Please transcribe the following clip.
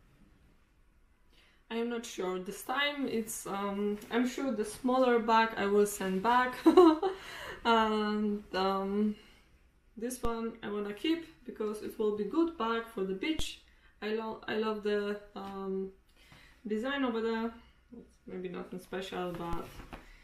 I'm not sure. This time it's, um, I'm sure the smaller bag I will send back. and um, this one I wanna keep because it will be good bag for the beach. I, love I love the um, design over there. It's maybe nothing special, but